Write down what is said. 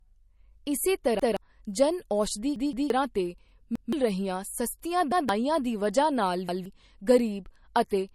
ਇਸੇ ਤਰ੍ਹਾਂ ਜਨ ਔਸ਼ਧੀ ਕੇਂਦਰਾਂ ਤੇ ਮਿਲ ਰਹੀਆਂ ਸਸਤੀਆਂ ਦਵਾਈਆਂ ਦੀ ਵਜ੍ਹਾ ਨਾਲ ਵੀ ਗ਼ਰੀਬ ਅਤੇ